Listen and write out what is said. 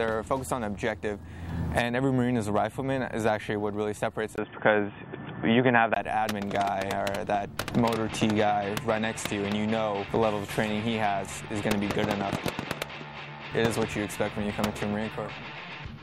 They're focused on the objective. And every Marine as a rifleman is actually what really separates us because you can have that admin guy or that motor T guy right next to you and you know the level of training he has is going to be good enough. It is what you expect when you come into a Marine Corps.